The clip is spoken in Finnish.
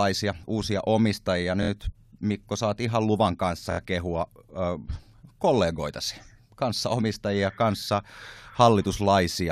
uusia omistajia. Nyt Mikko, saat ihan luvan kanssa kehua ää, äh, kollegoitasi, kanssa omistajia, kanssa hallituslaisia.